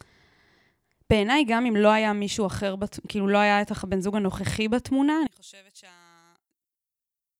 בעיניי, גם אם לא היה מישהו אחר, בת... כאילו לא היה את הבן זוג הנוכחי בתמונה, אני חושבת